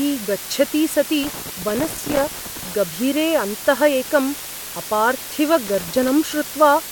गच्छति सति वनस्य गभीरे अन्तः एकम् अपार्थिवगर्जनं श्रुत्वा